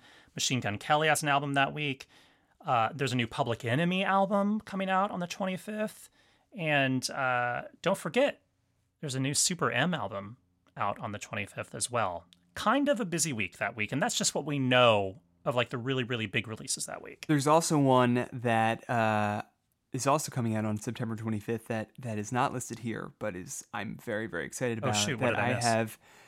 Machine Gun Kelly has an album that week. Uh, there's a new Public Enemy album coming out on the 25th, and uh, don't forget, there's a new Super M album out on the 25th as well. Kind of a busy week that week, and that's just what we know of like the really really big releases that week. There's also one that uh, is also coming out on September 25th that that is not listed here, but is I'm very very excited oh, about oh, shoot, that I, I have